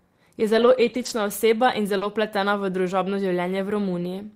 Je zelo etična oseba in zelo vpletena v družabno življenje v Romuniji.